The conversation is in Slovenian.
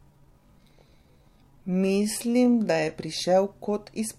Mislim, da je prišel kot iz